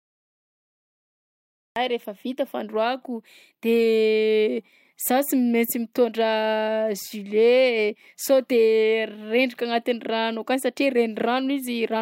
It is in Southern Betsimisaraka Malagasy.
serviette rehefa vit fandroàko. De za sy maintsy mitondra gilet sao de rendrika agnatin'ny rano akagny satria renirano izy